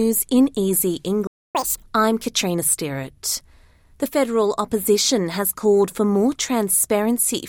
News in Easy English. I'm Katrina Stewart. The federal opposition has called for more transparency